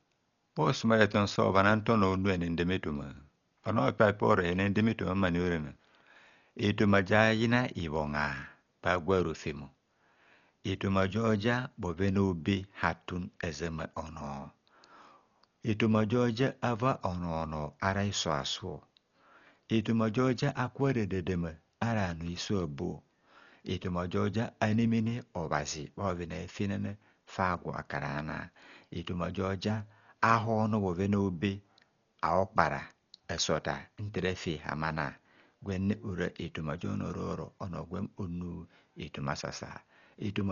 Bho sumareton so bhana nta onor onu henrndeme efoma, onor opibha pib oro henendeme efomam ojo ra bhon efoma ja yina ibhongha bhagwa rofemo, efoma jo ja bhoven a'obe hatun azama onor efoma jo ja ava onor honor ara hiso asu, efoma joja aku bha radadama ara bhanor hiso abo, efoma jo ja anemene obhazi. Ha bhoven a'fenana fa'gwo akarana efoma joja ahonor bhoven a'obe a'hokpara ase otar nta rafe hamanar gwennr morora efoma ja onor onubhoro onu efoma a'sasa’ efoma